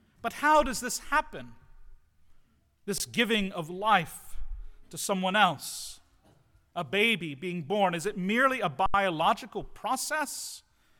But how does this happen? This giving of life to someone else, a baby being born, is it merely a biological process?